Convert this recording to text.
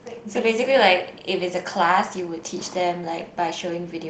so basically like if it's a class you would teach them like by showing videos